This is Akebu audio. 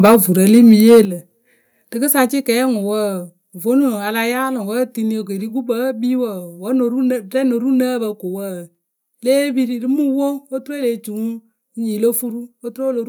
vurǝ lǝ ŋ mǝ yee lǝ̈. Rǝkɨsa cɩkɛɛ ŋwǝ wǝǝ, vonu a la yaalɨ ŋwǝ wǝ́ e tini wǝ ke ri gukpǝ wǝ́ e kpii wǝǝ, wǝ́ rɛ ŋ no ru ŋ nǝ́ǝ pǝ ko wǝǝ, lée piri rǝ, ŋ mǝ woŋ oturu e le ci wǝ ŋ nyi lo furu oturu o lo